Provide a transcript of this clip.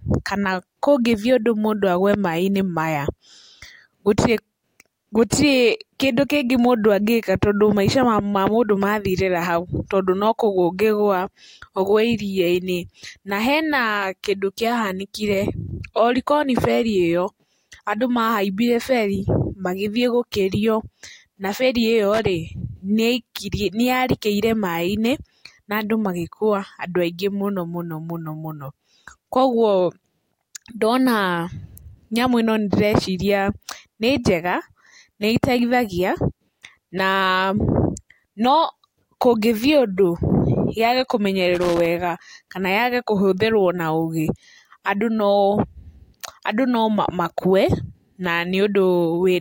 kana kũngĩthiĩ ũndũ mũndũ agwe maaĩ-inĩ maya gũtirĩ gũtirĩ kĩndũ kĩngĩ mũndũ angĩka, tondũ maica ma mũndũ mathirĩra hau, tondũ no kũgũa ũngĩgũa ũgwe iria-inĩ. Na hena kĩndũ kĩahanĩkire o likoni beri ĩyo, andũ mahambire beri magĩthiĩ gũkĩrio, na beri ĩyo nĩyarikĩire maaĩ-inĩ, na andũ magĩkua andũ aingĩ mũno mũno mũno. Koguo ndona nyamũ ĩno ndĩreciria nĩ njega, nĩĩteithagia, no kũngĩthiĩ ũndũ yage kũmenyererwo wega kana yage kũhũthĩrwo na ũgĩ, andũ no makue na nĩ ũndũ